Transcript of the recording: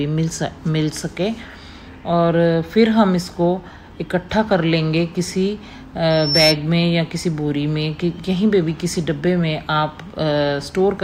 मिल स मिल सके और फिर हम इसको इकट्ठा कर लेंगे किसी बैग में या किसी बोरी में कि कहीं पे भी किसी डब्बे में आप स्टोर